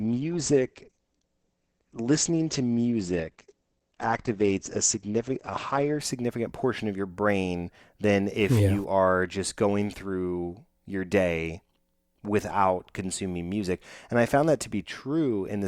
music listening to music activates a significant a higher significant portion of your brain than if yeah. you are just going through your day without consuming music. And I found that to be true in the